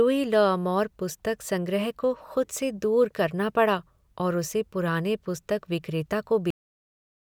Louis 'L'Amour पुस्तक संग्रह को खुद से दूर करना पड़ा और उसे पुराने पुस्तक विक्रेता को